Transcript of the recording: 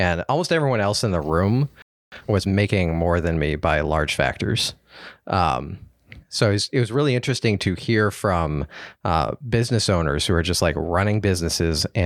and almost everyone else in the room was making more than me by large factors um, so it was, it was really interesting to hear from uh, business owners who are just like running businesses